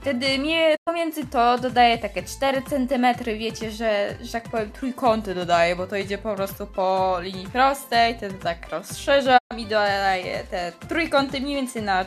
Wtedy mnie pomiędzy to dodaję takie 4 cm, wiecie, że, że tak powiem trójkąty dodaję, bo to idzie po prostu po linii prostej, ten tak rozszerzam i dodaję te trójkąty mniej więcej na